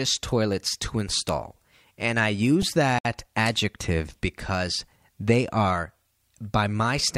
toilets to install. And I use that adjective because they are, by my